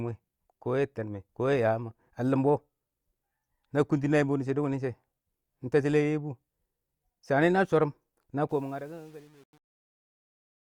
Yɛ tɛnmɛ, kɔ yɛ yayɪ ma, lɪmbɔ. na kuNtɪn na yɪmbɔ wʊnɪ shashɪm bɪnɪ. ɪng tɛshɔ lɛ Yebu, shanɪ na shɔrʊm na kɔmɪn ngadakɪn dʊr nɪye fɪ dɪɪn,nɪ dəbkin